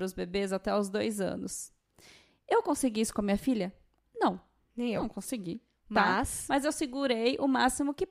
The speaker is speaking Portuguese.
os bebês até os dois anos. Eu consegui isso com a minha filha? Não. Nem eu. Não consegui. Tá? Mas... Mas eu segurei o máximo que